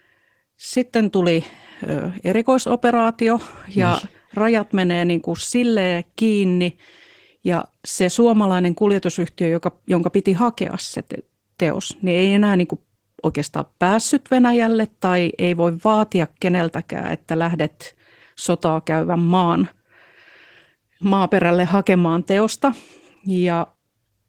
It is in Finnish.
sitten tuli ö, erikoisoperaatio ja mm. rajat menee niin kuin silleen kiinni ja se suomalainen kuljetusyhtiö, joka, jonka piti hakea se te- teos, niin ei enää niin kuin oikeastaan päässyt Venäjälle tai ei voi vaatia keneltäkään, että lähdet sotaa käyvän maan maaperälle hakemaan teosta. Ja